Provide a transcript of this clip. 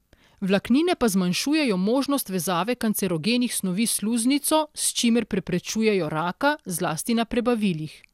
Vlaknine pa zmanjšujejo možnost vezave kancerogenih snovi s sluznico, s čimer preprečujejo raka, zlasti na prebavilih.